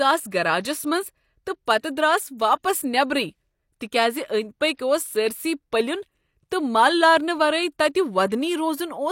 ژاس گٔراجس منٛز تہٕ پتہٕ درٛاس واپس نیبرٕے تکیاز أنٛدۍ پٔکۍ اوس سٲرۍسٕے پلیُن تہٕ مل لارنہٕ ورٲے تتہ وۄدنۍ روزن